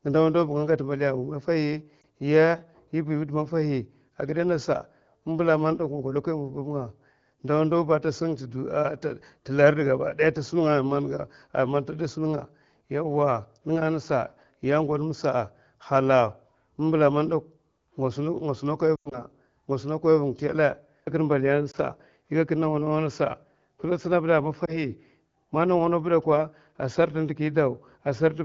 ndawa ndawa ndawala nga gat mbaliya a nga maffahi ya iba iwud maffahi a gida nasa in mbila nga gada kwan mam maf, bab nga ndawa ndawab a ta sun nga ta larda gaba daya ta sun nga yawa ninga nasa ya gad misa’a, in mbila man dak nga suna kan vin nga, nga suna kan vinga tib i gakan mbali a nasa i gakan nawa nawa kina tsina bida maffah, man. Nawa, nawa bidakwa a sarta in sldiki dawa a sartin